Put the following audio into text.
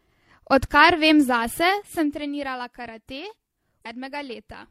Od kar vem zase, sem trenirala karate, sedmega leta.